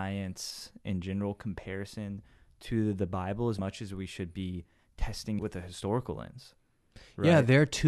science in general comparison to the Bible as much as we should be testing with a historical lens. Right? Yeah, they're